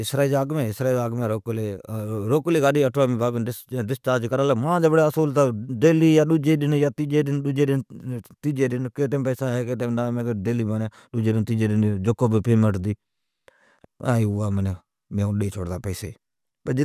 اسرائی بر اٹھو امین بابین دسچارج کرالا۔ مانجا بڑی ھا اصول ہے کدھن پئسا ہے کڈھن نا ہے، جکو بہ پیمٹ ھتی مین اون ڈی چھوڑتا پئسی